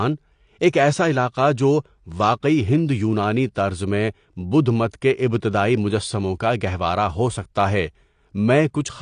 ایک ایسا علاقہ جو 'واقعی ہند یونانی طرز میں بدھ مت کے ابتدائی مجسموں کا گہوارہ ہو سکتا ہے'، میں کچھ